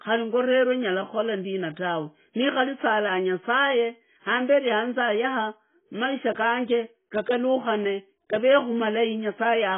khari ngorere nyara kukhola ndina tawe, nikari sala nyasaye ambe vyanza yaha maisha ganje gakarukane gavekha malai nyasaye